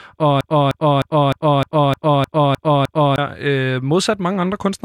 Og her. Øh, modsat mange andre kunstnere,